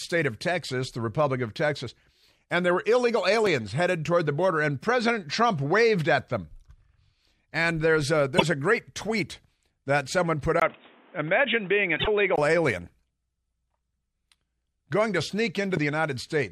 of Texas, the Republic of Texas. And there were illegal aliens headed toward the border, and President Trump waved at them. And there's a, there's a great tweet that someone put out. Imagine being an illegal alien going to sneak into the United States